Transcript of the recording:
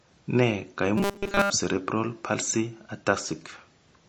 Nee kaimutikab Cerebral palsy ataxic?